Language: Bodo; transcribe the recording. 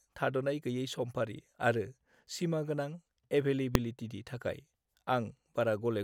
थाद'नाय-गैयै समफारि आरो सिमागोनां एभैलेबिलिटिनि थाखाय, आं बारा